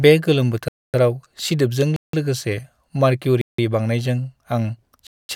बे गोलोम बोथोराव सिदोबजों लोगोसे मारक्युरि बांनायजों आं